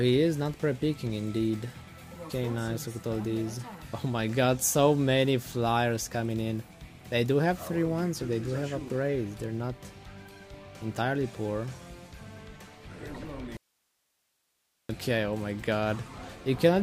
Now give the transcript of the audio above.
he is not pre-picking indeed. Okay, nice, look at all these. Oh my god, so many flyers coming in. They do have 3-1, so they do have upgrades. They're not entirely poor. Okay, oh my god. You cannot